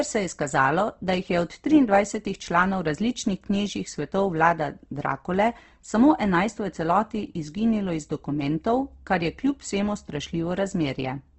se je izkazalo, da jih je od triindvajsetih članov različnih knežjih svetov Vlada Drakule samo enajst v celoti izginilo iz dokumentov, kar je kljub vsemu strašljivo razmerje.